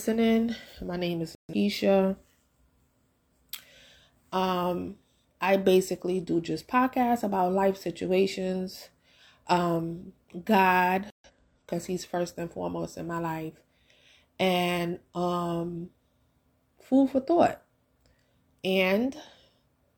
listening, my name is Nikisha. Um, I basically do just podcasts about life situations, um, God, because He's first and foremost in my life, and um, food for thought. And